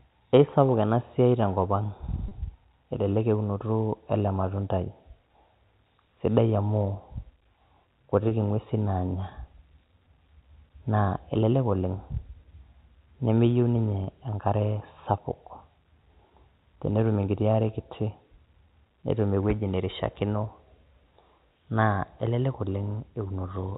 Eisapuk ena siai tenkop ang, elelek eunoto ele matundai. Sidai amu kutik ing'uesin naanya, naa elelek oleng nemeyieu ninye enkare sapuk. Tenetum enkiti are kiti, ne netum eweji nairishakino, naa elelek oleng eunoto